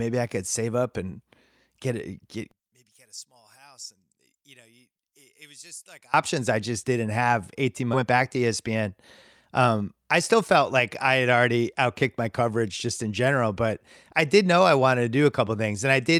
maybe I could save up and get a, get, maybe get a small house. And, you know, you, it, it was just like options I just didn't have 18 months went back to ESPN, um, I still felt like I had already outkicked my coverage just in general, but I did know I wanted to do a couple things, and I did.